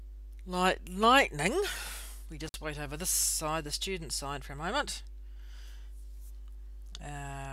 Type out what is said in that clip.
like lightning we just wait over this side the student side for a moment um,